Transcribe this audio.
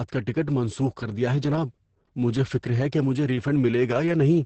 کا ٹکٹ منسوخ کر دیا ہے جناب۔ مجھے فکر ہے کہ مجھے ری فنڈ ملے گا یا نہیں۔